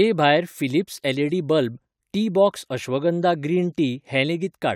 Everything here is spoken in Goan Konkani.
भायर, Philips LED. Bulb, Teabox ashwagandha green tea हें लेगीत काड.